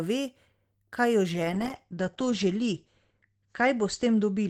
ve, kaj jo žene, da to želi, kaj bo s tem dobila?